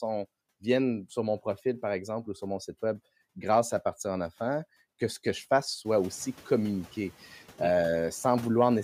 sont viennent sur mon profil, par exemple, ou sur mon site web grâce à Partir en Affaires, que ce que je fasse soit aussi communiqué, euh, sans vouloir